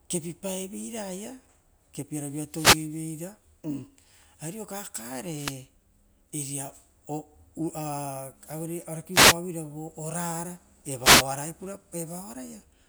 kepi pavera aia, kepiaraviia touevera ario kakare iria ora kiupaovera vo orara, evao araia